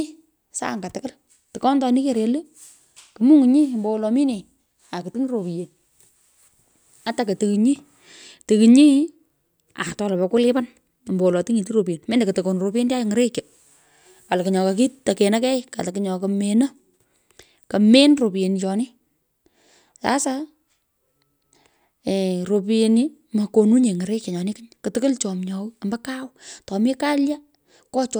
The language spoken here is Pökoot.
saa anga tukwul, tukon atoni kerelu kumuny’inyi ombowolo minee aku tiny ropyen ata kotuonyi, tuunyi, ato lapai kulipan ombowolo tiny’ete ropyen, mendo kotokonu ropyenichai ng’orekyo, kalukwu nyo kokitekeno kei, kolukwu nyo ko meno, komen ropyenichoni. Sasa, ee, repyeni mokonunye ng’orekyo nyon, kany ku tukwul chomyogh ombo kau. Tomi. Kalya ngo